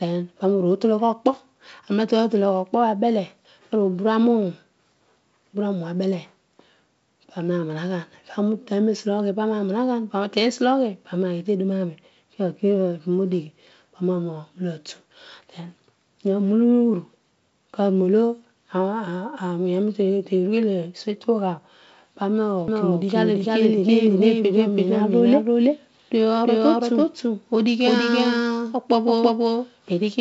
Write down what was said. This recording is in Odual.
Pani oruotolo okpol arol atua tologh okpo abele pani oru obina anuun bura muun abele pani wa nanaghau kani utenyio nesi oghi pani ma nanghan kani ateny esi oghi pani maghi tedun ani akiagh oban odighi pani onioniima nulatu mani mulauru molo awu arol derugheel dio tesi itughabho papi oken odighiaa olo eedi kele nenigheel peedi omin aar olo ale orototu ogighi okpobho eedighi